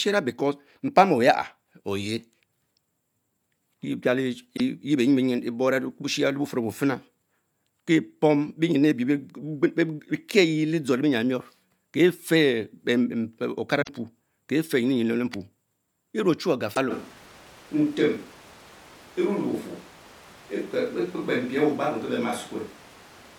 tsheneys, because mpam Drych alla yea prace yebeyin eborr-ya Ekubu-shi fina kie Pom benjin ebenbie kiagie ledzor le bee myqua emion, Kee feh akara lepno, kefen nyimpinan lepuo ten me ochuwen agafalo ritem ermen lebufurr etere mpie buakwen ken ben ma esukuel,